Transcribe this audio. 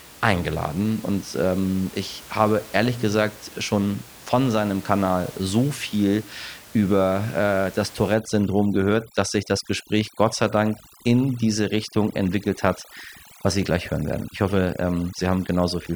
eingeladen. Und ähm, ich habe ehrlich gesagt schon von seinem Kanal so viel über äh, das Tourette-Syndrom gehört, dass sich das Gespräch Gott sei Dank in diese Richtung entwickelt hat, was Sie gleich hören werden. Ich hoffe, ähm, Sie haben genauso viel